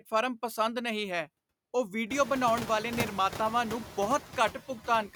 Platform ਪਸੰਦ ਨਹੀਂ ਹੈ। ਉਹ ਵੀਡੀਓ ਬਣਾਉਣ ਵਾਲੇ ਨਿਰਮਾਤਾਵਾਂ ਨੂੰ ਬਹੁਤ ਘੱਟ ਭੁਗਤਾਨ